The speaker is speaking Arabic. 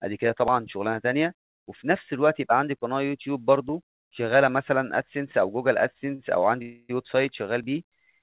ادي كده طبعا شغلانه تانية وفي نفس الوقت يبقى عندي قناه يوتيوب برضو شغاله مثلا ادسنس او جوجل ادسنس او عندي ويب سايت شغال بيه